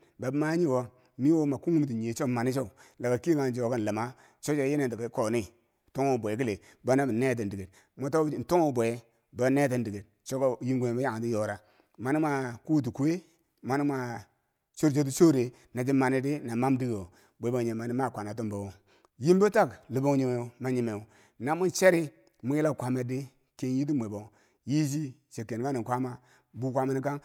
ba manyi wo, mi wo ma kunghumti nyiyeu cho mani cho, la ka kiyekangcho ki luma cho cha yinen ki ko ni tunghu bwe kile bo na mi neten diker mo to tunghu bwe bo ne ten diker choko yimkimembo yaken ti yora mani ma a ku ti kuwe, mani mwa chor choti chore no chi mani di na mam dike wo bwe bangjinghe mani ma kwanatumbo woyimbo tak labangjingheu, ma nyimeu na mwi cheri mwi yilau kwamer dii, yi chi chia ken kang nen kwaama buu kwamanin kang,